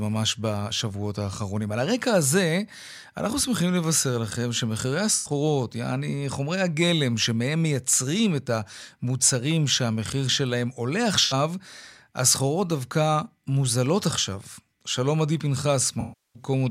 ממש בשבועות האחרונים. על הרקע הזה, אנחנו שמחים לבשר לכם שמחירי הסחורות, יעני חומרי הגלם שמהם מייצרים את המוצרים שהמחיר שלהם עולה עכשיו, הסחורות דווקא מוזלות עכשיו. שלום עדי פנחס,